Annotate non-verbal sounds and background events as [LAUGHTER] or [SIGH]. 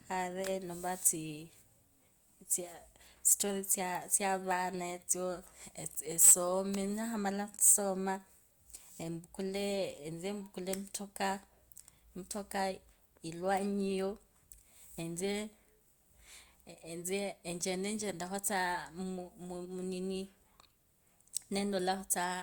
nomba tsi tsatsavana etso esome, nakhumala khusoma, empukulee. etseempukule emutoka emutoka ewanyi ewo etse [HESITATION] etse echendechende kho tsaa mmh. munini nendolakho